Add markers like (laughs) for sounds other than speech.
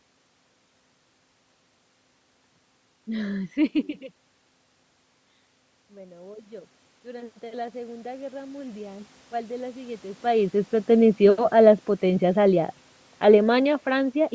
(laughs) Sí. Bueno, voy yo. Durante la Segunda Guerra Mundial, ¿cuál de los siguientes países perteneció a las potencias aliadas? Alemania, Francia,